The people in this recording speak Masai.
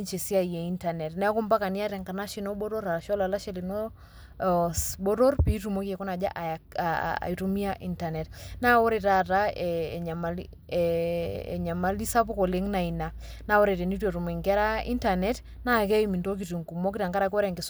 ninje esiai e entanet. Neeku mpaka niata enkanashe ino botor arashu olalashe lino botor piitumoki aikuna aja aa aitumia intanet, naa ore taata ee enyamali ee e enyamali sapuk oleng' na ina na ore tenitu etum inkera intanet naake eim intokitin kumok tenkaraki ore enkisoma